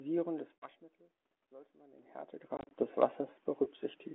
Dosierung des Waschmittels sollte man den Härtegrad des Wassers berücksichtigen.